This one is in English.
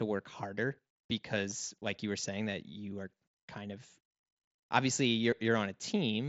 to work harder because, like you were saying, that you are kind of obviously you're you're on a team,